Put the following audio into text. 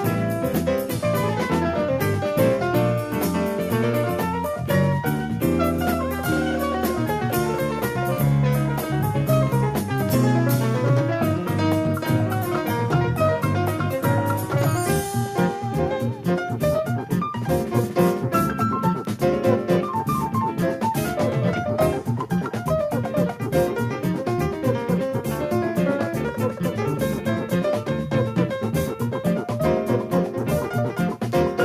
Bye.